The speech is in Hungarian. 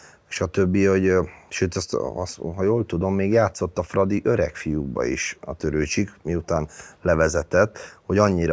és a többi, hogy sőt, azt, azt, ha jól tudom, még játszott a Fradi öreg fiúkba is a törőcsik, miután levezetett, hogy annyira